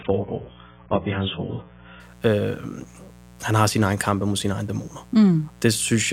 foregår op i hans hoved. Øh, han har sin egen kampe mod sine egne dæmoner. Mm. Det synes